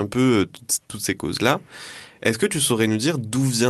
un peu euh, toutes ces causes-là. Est-ce que tu saurais nous dire d'où vient